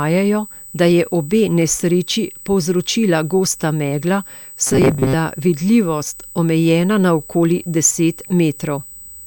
navajajo, da je obe nesreči povzročila gosta megla, saj je bila vidljivost omejena na okoli deset metrov.